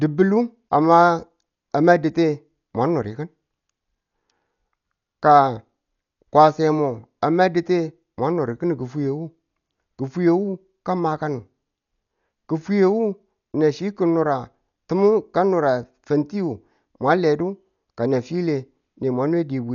di̱bili a ma ditte mwa nuri kin ka kwase mwo a ma dutiye ma nuru ki̱n nin ki̱fwiye wo, ki̱fwiye wu na chi ki̱nura timi ka nanti ngu mwa ledu kana fwile ne mwa ne dibwi